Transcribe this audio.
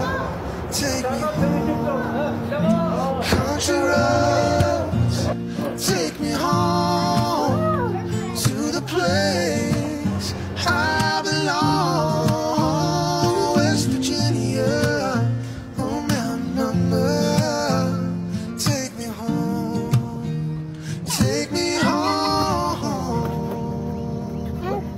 Take me home, country roads Take me home to the place